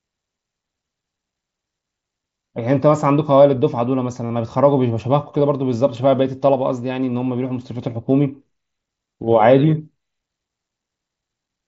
يعني انت مثلا عندك اوائل الدفعه دول مثلا لما بيتخرجوا بيبقوا شبهكم كده برضو بالظبط شبه بقيه الطلبه قصدي يعني ان هم بيروحوا مستشفيات الحكومي وعادي